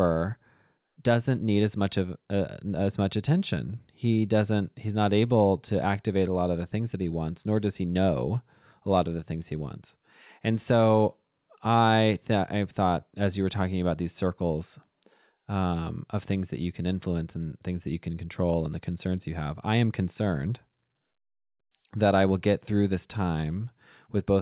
doesn't need as much of uh, as much attention. He doesn't he's not able to activate a lot of the things that he wants, nor does he know a lot of the things he wants. And so I th- I thought as you were talking about these circles um, of things that you can influence and things that you can control and the concerns you have, I am concerned that I will get through this time with both